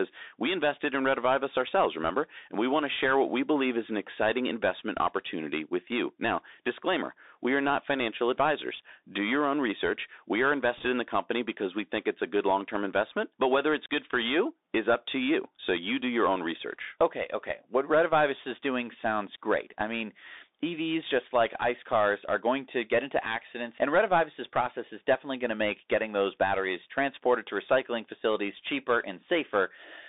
we invested in Redivivus ourselves, remember? And we want to share what we believe is an exciting investment opportunity with you. Now, disclaimer we are not financial advisors. Do your own research. We are invested in the company because we think it's a good long term investment, but whether it's good for you, is up to you. So you do your own research. Okay, okay. What Redivivus is doing sounds great. I mean, EVs, just like ICE cars, are going to get into accidents, and Redivivus's process is definitely going to make getting those batteries transported to recycling facilities cheaper and safer.